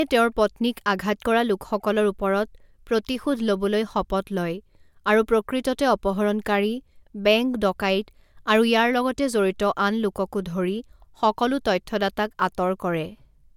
তেওঁৰ পত্নীক আঘাত কৰা লোকসকলৰ ওপৰত প্ৰতিশোধ ল'বলৈ শপত লয় আৰু প্ৰকৃততে অপহৰণকাৰী, বেংক ডকাইত আৰু ইয়াৰ লগত জড়িত আন লোককে ধৰি সকলো তথ্যদাতাক আঁতৰ কৰে।